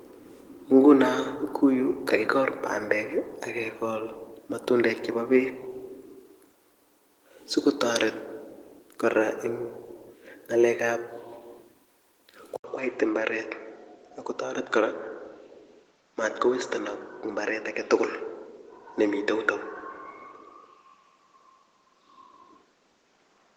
nguno kouyu kakikol bandek akekol matundek chebo bek sikotoret kora eng ngalekab koakwait imbaret kotoret kora matkowestenok mbaret aketugul nemite yutou.